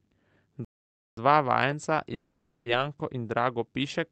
Dva vajenca, Janko in Drago Pišek,